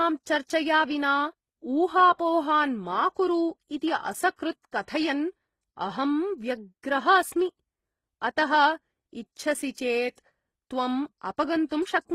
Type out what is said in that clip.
चर्चया विना ऊहापोहान् मा कुरु इति असकृत् कथयन् अहं व्यग्रः अस्मि, अतः इच्छसि चेत् त्वम् अपगन्तुं